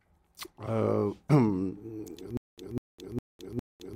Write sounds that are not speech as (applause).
э, (clears throat) ну,